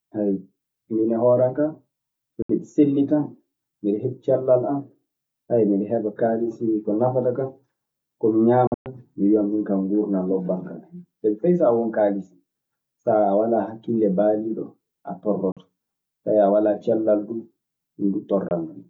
Miin e hoore an kaa so miɗe selli tan, miɗe heɓi cellal an, miɗe heɓa kaalisi ko nafata kan ko mi ñaamata. Mi wiyan min kaa nguurndan lobban kaa anni. Sabi fey so a won kaalisi, so a walaa hakkille baaliiɗo, a torloto. Tawii a walaa cellal du, ɗun duu torlan kan non.